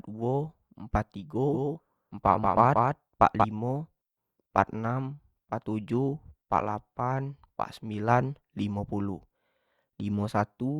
duo, empat tigo, empat empat, empat limo, empat enam, empat tujuh, empat lapan, empat sembilan, limo puluh, limo satu,